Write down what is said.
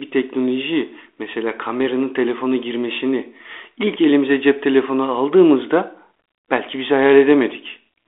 bir teknoloji, mesela kameranın telefona girmesini ilk elimize cep telefonu aldığımızda belki biz hayal edemedik.